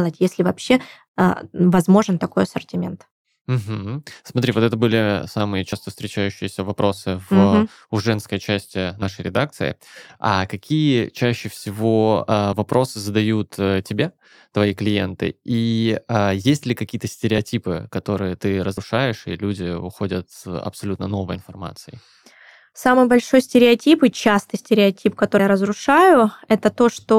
если вообще э, возможен такой ассортимент. Угу. Смотри, вот это были самые часто встречающиеся вопросы в, угу. у женской части нашей редакции. А какие чаще всего э, вопросы задают э, тебе, твои клиенты? И э, есть ли какие-то стереотипы, которые ты разрушаешь, и люди уходят с абсолютно новой информацией? Самый большой стереотип и частый стереотип, который я разрушаю, это то,